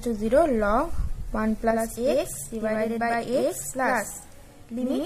two zero log one plus x divided by x plus limit